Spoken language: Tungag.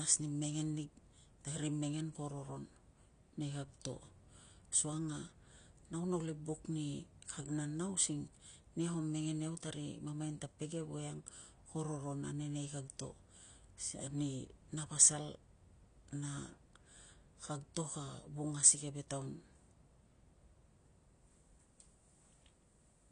nas ni mengen nig ta ri mengen ko roron nei kag to, asukang a nau no uli buk ani kag nana using nia ko mengen iau ta ri mamain ta pege ang voiang ko roron ane nei kag to ani na pasal na kag to ka vunga si keve taun.